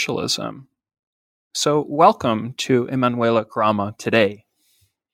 socialism. So, welcome to Emanuela Grama today.